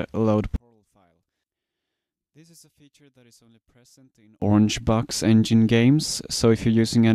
load portal file. This is a feature that is only present in Orange Box engine games, so if you're using any